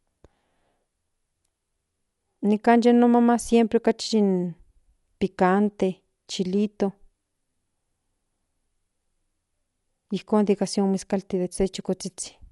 Nikan in no maman siempre in picante chilito ijkon nika nizkalte den se zhukozhizhin.